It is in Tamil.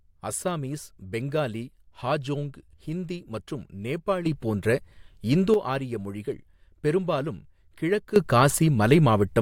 அஸ்ஸாமீஸ், பெங்காலி, ஹாஜோங், ஹிந்தி மற்றும் நேபாளி போன்ற இந்தோ ஆரிய மொழிகள் பெரும்பாலும் கிழக்கு காசி மலை மாவட்டம்